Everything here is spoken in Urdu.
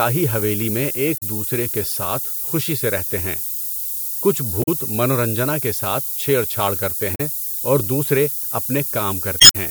شاہی حویلی میں ایک دوسرے کے ساتھ خوشی سے رہتے ہیں۔ کچھ بھوت منورنجنا کے ساتھ چھیڑ چھاڑ کرتے ہیں اور دوسرے اپنے کام کرتے ہیں۔